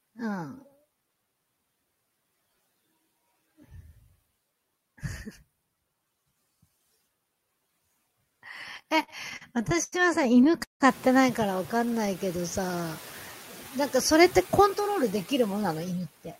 うん。え、私はさ、犬飼ってないからわかんないけどさ、なんかそれってコントロールできるものなの、犬って。